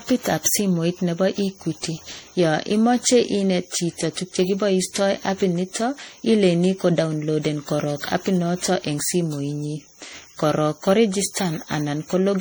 apitab simoit nebo Equity yon imoche inet chito ilekiboisto apiniton ilenjini kodownloaden koron apit noton en simoinyin koron korigistan alan kologen